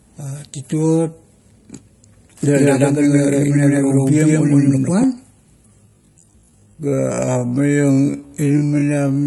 Tituot, la nagan meng ara inaminiap iro ubiem onim lakuan ga maiong inaminiap